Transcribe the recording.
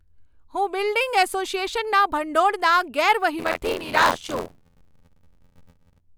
હું બિલ્ડિંગ એસોસિએશનના ભંડોળના ગેરવહીવટથી નિરાશ છું.